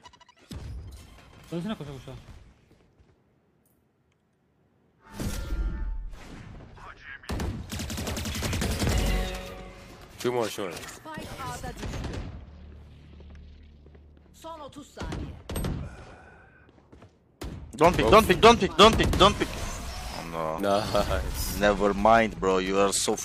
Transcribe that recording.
Dönsene koşa koşa. Two more Son 30 saniye. Don't pick, don't pick, don't pick, don't pick, don't pick. Oh, no. Nice. Never mind bro, you are so